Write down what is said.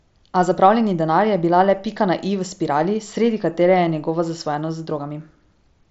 A zapravljeni denar je bil le pika na i v spirali, sredi katere je njegova zasvojenost z drogami.